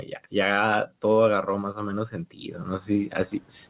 ya, ya todo agarró más o menos sentido. No sé si, así,